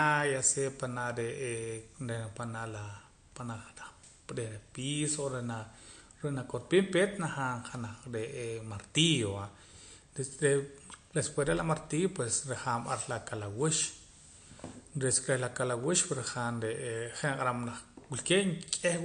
ya sea panaa' re'ee panaa' la panaa' reh piso o reh na nakorpiim peet najaam re'ee janaj martillo va reh después reh la martillo pues rajaam ar la kalawux reh la kalawux rajaam ree' je' nanuq'aram wilkee' k'eh